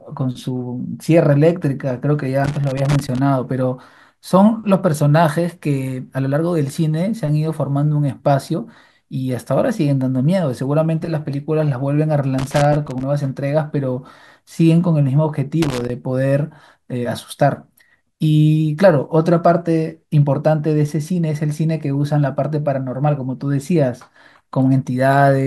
con su sierra eléctrica, creo que ya antes lo habías mencionado, pero son los personajes que a lo largo del cine se han ido formando un espacio y hasta ahora siguen dando miedo. Seguramente las películas las vuelven a relanzar con nuevas entregas, pero siguen con el mismo objetivo de poder eh, asustar. Y claro, otra parte importante de ese cine es el cine que usan la parte paranormal, como tú decías con entidades,